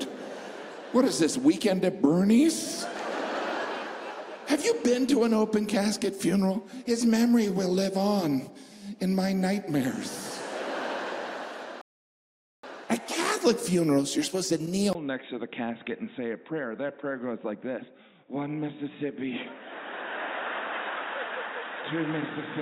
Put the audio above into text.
What is this, weekend at Bernie's? Have you been to an open casket funeral? His memory will live on in my nightmares. At Catholic funerals, you're supposed to kneel next to the casket and say a prayer. That prayer goes like this One Mississippi to Mississippi.